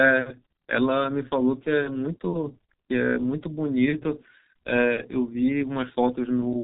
é, ela me falou que é muito, que é muito bonito. É, eu vi umas fotos no